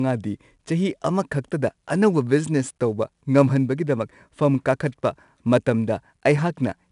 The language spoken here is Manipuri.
ꯆꯍꯤ ꯑꯃꯈꯛꯇꯗ ꯑꯅꯧꯕ ꯕꯤꯖꯤꯅꯦꯁ ꯇꯧꯕ ꯉꯝꯍꯟꯕꯒꯤꯗꯃꯛ ꯐꯝ ꯀꯥꯈꯠꯄ ꯃꯇꯝꯗ ꯑꯩꯍꯥꯛꯅ